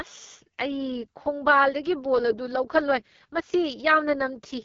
ꯑꯁ, ꯑꯩ ꯈꯣꯡꯕꯥꯜꯗꯒꯤ ꯕꯣꯜ ꯑꯗꯨ ꯂꯧꯈꯠꯂꯣꯏ꯫ ꯃꯁꯤ ꯌꯥꯝꯅ ꯅꯝꯊꯤ꯫